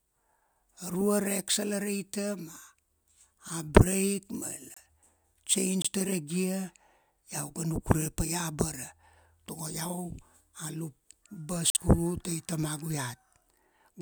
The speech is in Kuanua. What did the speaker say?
rua ra axelereita ma a breik mana channge tara gia. Iau ga nukure paia abara. Togo iau alup baskuru tai tamagu iat.